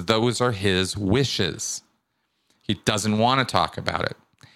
those are his wishes. He doesn't want to talk about it